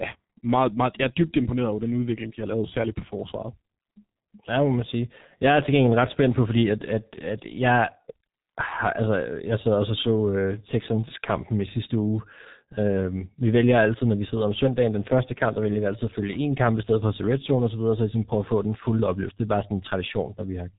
ja, meget, meget, jeg er dybt imponeret over den udvikling, de har lavet, særligt på forsvaret. Ja, må man sige. Jeg er til gengæld ret spændt på, fordi at, at, at jeg altså, jeg sad også og så øh, Texans-kampen i sidste uge. Øh, vi vælger altid, når vi sidder om søndagen, den første kamp, der vælger vi altid at følge en kamp i stedet for at se Red Zone og så videre, så ligesom prøve at få den fulde oplevelse. Det er bare sådan en tradition, når vi har